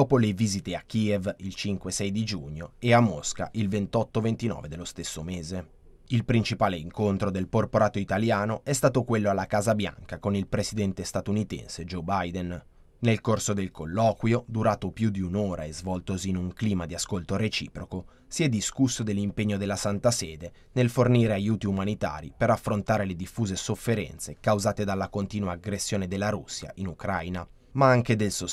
dopo le visite a Kiev il 5-6 di giugno e a Mosca il 28-29 dello stesso mese. Il principale incontro del porporato italiano è stato quello alla Casa Bianca con il presidente statunitense Joe Biden. Nel corso del colloquio, durato più di un'ora e svoltosi in un clima di ascolto reciproco, si è discusso dell'impegno della Santa Sede nel fornire aiuti umanitari per affrontare le diffuse sofferenze causate dalla continua aggressione della Russia in Ucraina, ma anche del